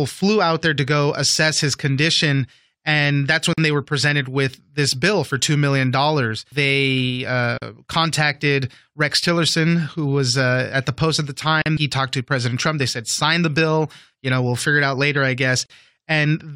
flew out there to go assess his condition and that's when they were presented with this bill for $2 million. They uh, contacted Rex Tillerson, who was uh, at the Post at the time. He talked to President Trump. They said, sign the bill. You know, we'll figure it out later, I guess. And